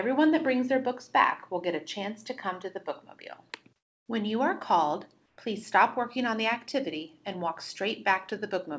Everyone that brings their books back will get a chance to come to the bookmobile. When you are called, Please stop working on the activity and walk straight back to the bookmobile.